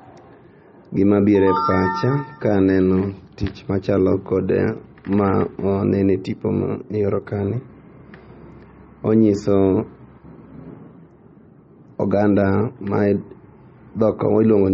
.Gimabire pacha kaneno tich machalo kod ma wanene tipo mioro ka ni onyiso oganda ma dhok miluongoni